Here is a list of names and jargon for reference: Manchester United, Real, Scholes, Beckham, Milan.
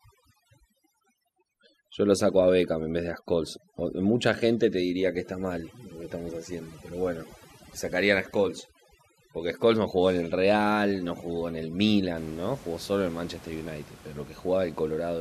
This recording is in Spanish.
Yo lo saco a Beckham en vez de a Scholes. O- mucha gente te diría que está mal lo que estamos haciendo, pero bueno, sacarían a Scholes. Porque Scholes no jugó en el Real, no jugó en el Milan, ¿no? Jugó solo en Manchester United. Pero lo que jugaba el Colorado